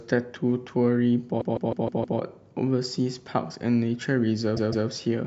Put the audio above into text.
statutory board oversees parks and nature reserves here